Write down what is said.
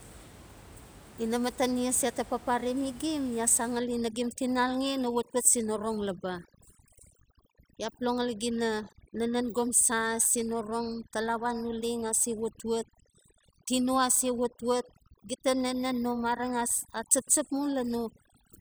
ina matanyas ya to papare mi gim, ya san ngali nagim tinalxe na watwat sin orong laba, ya polo ngali gina nanan gomsa sin orong, talawa no leng ase watwat, tino ase watwat, gil a nanen no mareng a chap chap mu lan no